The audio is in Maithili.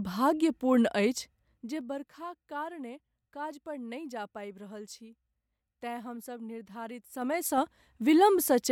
दुर्भाग्यपूर्ण अछि जे बरखाक कारणेँ काज पर नहि जा पाबि रहल छी तेँ हमसभ निर्धारित समयसँ विलम्बसँ